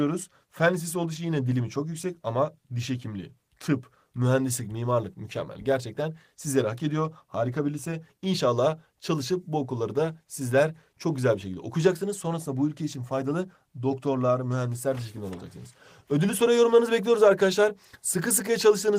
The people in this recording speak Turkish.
görüyoruz. Fen Lisesi olduğu için yine dilimi çok yüksek ama diş hekimliği, tıp, mühendislik, mimarlık mükemmel. Gerçekten sizleri hak ediyor. Harika bir lise. İnşallah çalışıp bu okulları da sizler çok güzel bir şekilde okuyacaksınız. Sonrasında bu ülke için faydalı doktorlar, mühendisler, diş hekimler olacaksınız. Ödülü soru yorumlarınızı bekliyoruz arkadaşlar. Sıkı sıkıya çalıştığınızı